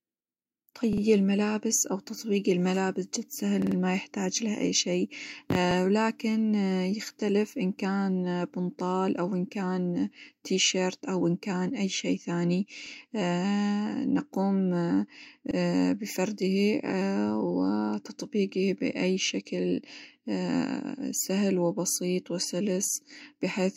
طي الملابس، أو تطبيق الملابس جد سهل ما يحتاج له أي شي، ولكن يختلف إن كان بنطال، أو إن كان تيشيرت، أو إن كان أي شي ثاني، نقوم بفرده وتطبيقه بأي شكل سهل، وبسيط، وسلس، بحيث